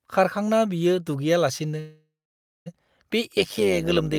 खारखांना बियो दुगैयालासेनो बे एखे गोलोमदै गोनां गस्लाजोंनो